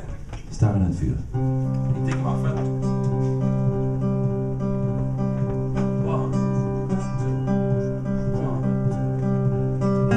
Staren in het vuur.